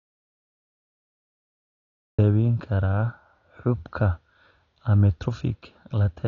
daweyn karaa xuubka amyotrophic lateral